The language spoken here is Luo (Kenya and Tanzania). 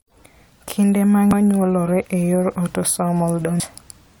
Kinde mang'eny, onyuolere e yor autosomal